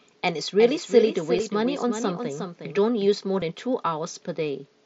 and it's really silly to waste money on something you don't use more than two hours per day